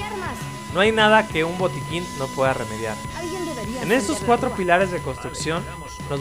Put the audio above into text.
armas! No hay nada que un botiquín no pueda remediar. En estos cuatro pilares de construcción nos